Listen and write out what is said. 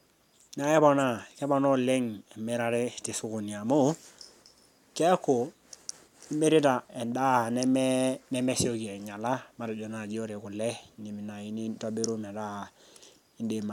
naa keponaa oleng' emirare te sokoni amuu, keaku imirita oltung'ani endaa nemesioki ainyala, eidim naaji nintobiru metaa indim